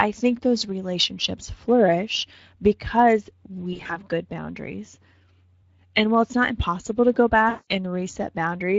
I think those relationships flourish because we have good boundaries. And while it's not impossible to go back and reset boundaries,